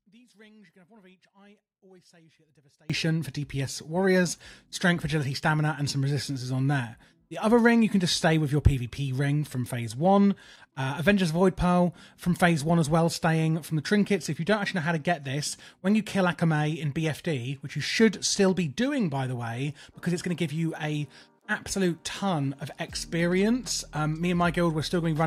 Devastation for DPS Warriors, Strength, Agility, Stamina, and some resistances on there. The other ring, you can just stay with your PvP ring from phase one. Uh, Avengers Void Pearl from phase one as well, staying from the trinkets. If you don't actually know how to get this, when you kill Aku'mai in BFD, which you should still be doing, by the way, because it's going to give you a absolute ton of experience. Um, me and my guild, we're still going to be